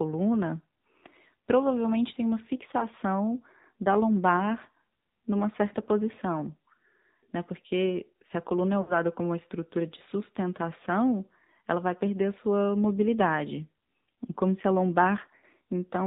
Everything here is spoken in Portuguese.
coluna, provavelmente tem uma fixação da lombar numa certa posição, né? Porque se a coluna é usada como uma estrutura de sustentação, ela vai perder a sua mobilidade. É como se a lombar, então,